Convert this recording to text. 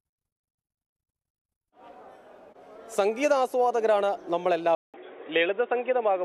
സംഗീത ആസ്വാദകരാണ് നമ്മളെല്ലാവരും ലളിത സംഗീതമാകുമ്പോൾ